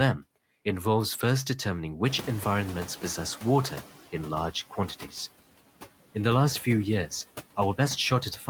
them involves first determining which environments possess water in large quantities. In the last few years, our best shot at